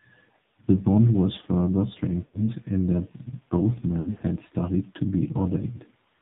The bond was further strengthened in that both men had studied to be ordained.